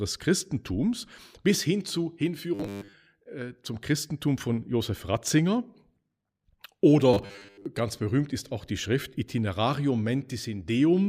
Christentums bis hin zu Hinführung äh, zum Christentum von Josef Ratzinger oder ganz berühmt ist auch die Schrift Itinerarium Mentis in Deum,